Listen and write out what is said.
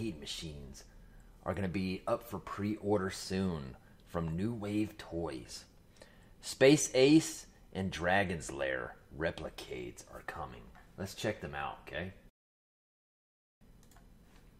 machines are going to be up for pre order soon from New Wave Toys. Space Ace and Dragon's Lair Replicades are coming. Let's check them out, okay?